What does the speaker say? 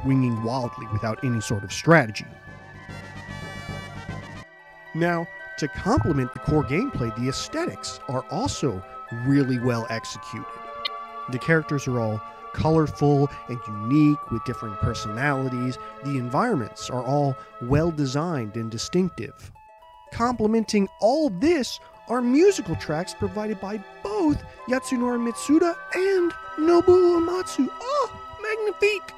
swinging wildly without any sort of strategy. Now, to complement the core gameplay, the aesthetics are also really well executed. The characters are all colorful and unique with different personalities. The environments are all well designed and distinctive. Complementing all this are musical tracks provided by both Yasunori Mitsuda and Nobuo Uematsu. Oh, magnifique!